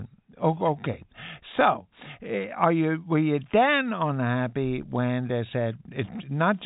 on. Oh, okay. So, eh, are you were you then unhappy when they said it's not